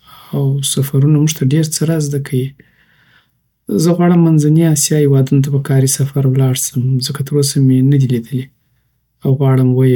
او سفرونه موږ ته ډیر څه رازده کوی زه غواړم منځنی اسیاهیوادونو ته په کاری سفر ولاړ سم ځکه تر اوسه می ندی لیدلی او غواړم ویی